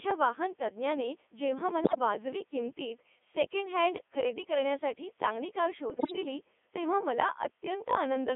वाहन तज्ज्ञाने जेव्हा मला वाजवी किंमतीत सेकंडहँड खरेदी करण्यासाठी चांगली कार शोधून दिली तेव्हा मला अत्यंत आनंद